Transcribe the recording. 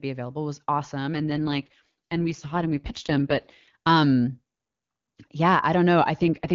be available was awesome and then like and we saw it and we pitched him but um yeah i don't know i think i think